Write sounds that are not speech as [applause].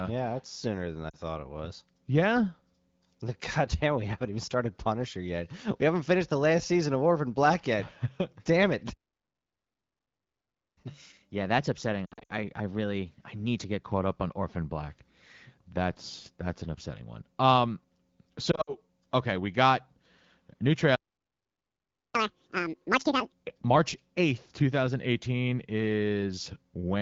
Yeah, that's sooner than I thought it was. Yeah. The [laughs] goddamn, we haven't even started Punisher yet. We haven't finished the last season of Orphan Black yet. [laughs] damn it. Yeah, that's upsetting. I, I, I really I need to get caught up on Orphan Black. That's that's an upsetting one. Um so okay, we got new trailer. Um, March 2000, March 8th, 2018 is when